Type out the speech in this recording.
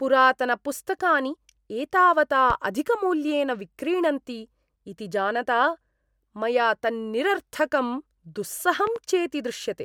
पुरातनपुस्तकानि एतावता अधिकमूल्येन विक्रीणन्ति इति जानता मया तन्निरर्थकं दुःसहं चेति दृश्यते।